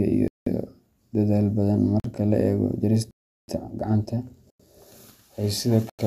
iyo dadaal badan marka loo eego jarista gacanta. Waxay sidoo